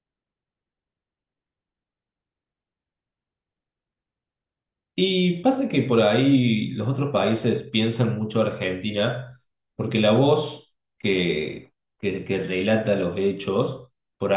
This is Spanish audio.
Y pasa que por ahí los otros países piensan mucho Argentina, porque la voz que, que, que relata los hechos, por